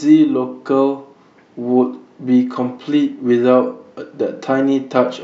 locale would be complete without A the tiny touch